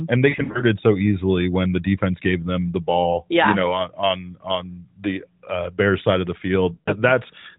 and they converted so easily when the defense gave them the ball. Yeah. you know, on on on the uh, side of the field. Yep. It, that's